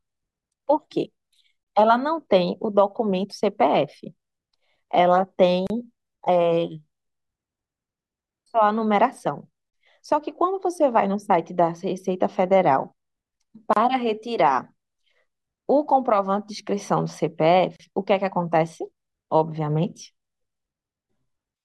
Por quê? Ela não tem o documento CPF. Ela tem é, só a numeração. Só que quando você vai no site da Receita Federal para retirar o comprovante de inscrição do CPF, o que é que acontece? Obviamente.